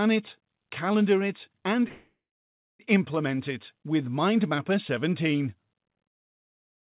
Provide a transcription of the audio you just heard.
it, calendar it, and implement it with MindMapper 17.